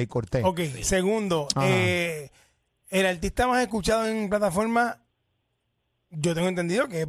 Ok, segundo, eh, el artista más escuchado en plataforma, yo tengo entendido que es